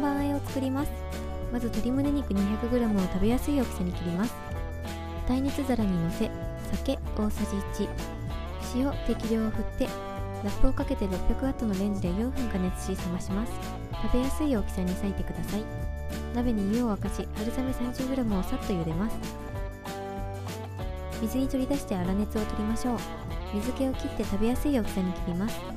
蛮和えを作りますまず鶏胸肉 200g を食べやすい大きさに切ります耐熱皿にのせ酒大さじ1塩適量を振ってラップをかけて 600W のレンジで4分加熱し冷まします食べやすい大きさに割いてください鍋に湯を沸かし春雨 30g をさっと茹でます水に取り出して粗熱を取りましょう水気を切って食べやすい大きさに切ります